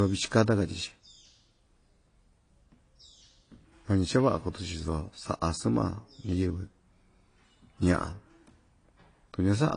yuva vichin kata katyi‑chi mañi cha vaꞌa kuu tuku‑chi soo saa asɨɨn maa ñiyɨvɨ ñaꞌa tu ña sa